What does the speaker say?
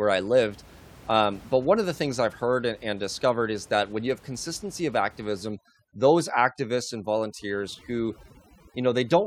where I lived. Um, but one of the things I've heard and, and, discovered is that when you have consistency of activism, those activists and volunteers who, you know, they don't